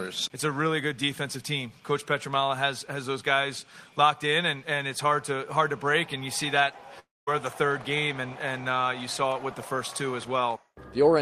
It's a really good defensive team. Coach Pietramala has has those guys locked in, and, and it's hard to hard to break. And you see that. we're the third game, and and uh, you saw it with the first two as well. The Orange